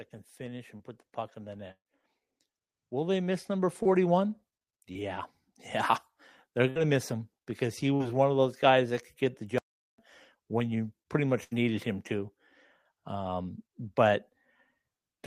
that can finish and put the puck in the net. Will they miss number 41? Yeah. Yeah. They're going to miss him because he was one of those guys that could get the job when you pretty much needed him to. Um, but the